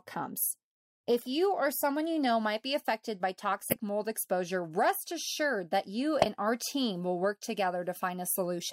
outcomes. If you or someone you know might be affected by toxic mold exposure, rest assured that you and our team will work together to find a solution.